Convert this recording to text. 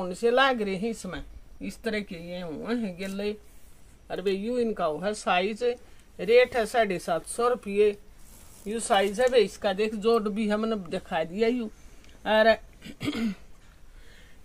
से लाग रहे हैं इसमें इस तरह के ये हुए हैं गले अरे भाई यू इनका वो है साइज रेट है साढ़े सात सौ रुपये यू साइज है भाई इसका देख जोड़ भी हमने दिखा दिया यू अरे